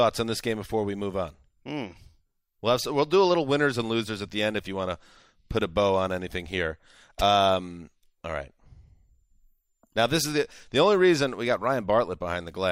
thoughts on this game before we move on? Mm. We'll have, so we'll do a little winners and losers at the end if you want to put a bow on anything here. Um, all right. Now this is the the only reason we got Ryan Bartlett behind the